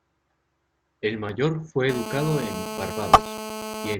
El mayor fue educado en Barbados y en